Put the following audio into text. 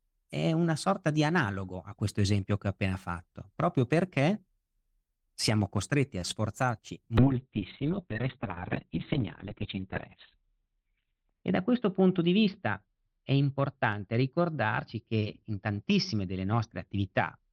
è una sorta di analogo a questo esempio che ho appena fatto, proprio perché siamo costretti a sforzarci moltissimo per estrarre il segnale che ci interessa. E da questo punto di vista è importante ricordarci che in tantissime delle nostre attività